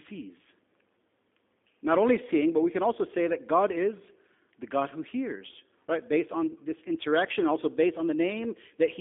sees. Not only seeing, but we can also say that God is the God who hears, right? Based on this interaction, also based on the name that he